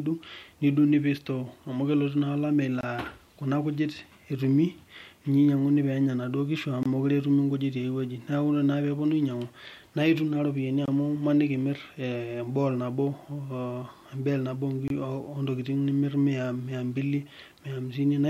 nindug nipik store amu kelotu naa olameyu laa kuna kujit etumi ninye inguni peenya naduoo kishu amu meekure etumi kulie kujit tiaaye wueji neeku ore naa piitoki ainyang'u naaitum naa ropiyiani amu maniki imirr ee bell nabo ooh ntokitin nimirr Mia mbili Mia hamisini